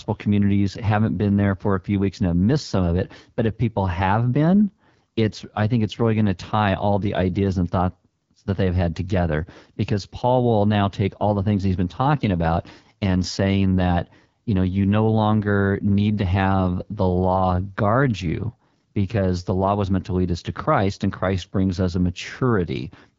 communities haven't been there for a few weeks and have missed some of it. But if people have been, it's I think it's really going to tie all the ideas and thoughts that they've had together because Paul will now take all the things he's been talking about and saying that you know, you no longer need to have the law guard you because the law was meant to lead us to Christ, and Christ brings us a maturity.